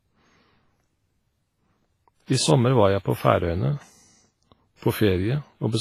I sommer var jeg på Færøyene på ferie og